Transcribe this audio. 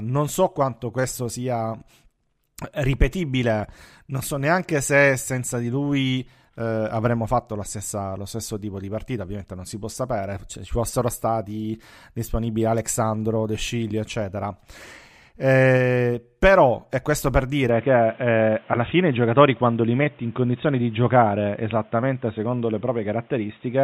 Non so quanto questo sia ripetibile, non so neanche se senza di lui eh, avremmo fatto stessa, lo stesso tipo di partita, ovviamente non si può sapere, cioè, ci fossero stati disponibili Alexandro, De Sciglio, eccetera. Eh, però è questo per dire che eh, alla fine i giocatori quando li metti in condizioni di giocare esattamente secondo le proprie caratteristiche